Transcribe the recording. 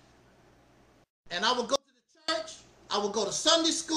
And I would go church, I would go to Sunday